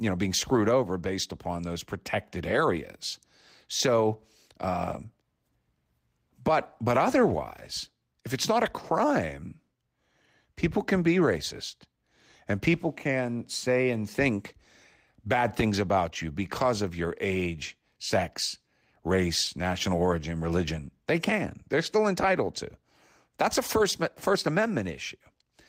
you know being screwed over based upon those protected areas. So, um, but but otherwise, if it's not a crime, people can be racist, and people can say and think bad things about you because of your age, sex, race, national origin, religion. They can. They're still entitled to. That's a First, First Amendment issue.